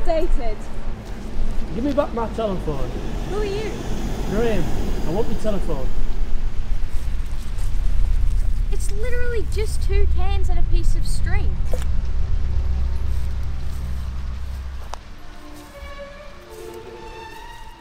outdated? Give me back my telephone. Who are you? Graham. I want your telephone. It's literally just two cans and a piece of string.